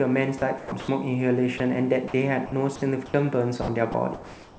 the men died from smoke inhalation and that they had no significant burns on their bodies